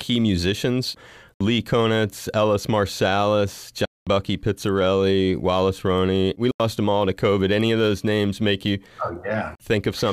key musicians. Lee Konitz, Ellis Marsalis, John Bucky Pizzarelli, Wallace Roney. We lost them all to COVID. Any of those names make you oh, yeah. think of